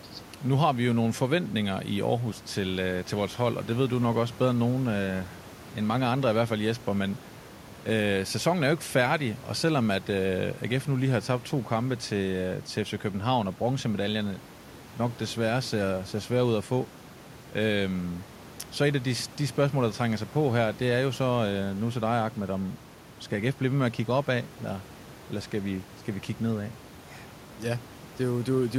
faktisk. Nu har vi jo nogle forventninger i Aarhus til, øh, til vores hold, og det ved du nok også bedre end nogen, end mange andre, i hvert fald Jesper, men øh, sæsonen er jo ikke færdig, og selvom at øh, AGF nu lige har tabt to kampe til, til FC København, og bronzemedaljerne nok desværre ser, ser svære ud at få, øh, så et af de, de spørgsmål, der trænger sig på her, det er jo så øh, nu så dig, Ahmed, om skal AGF blive ved med at kigge opad, eller, eller skal, vi, skal vi kigge nedad? Ja, det er jo, det er jo, det er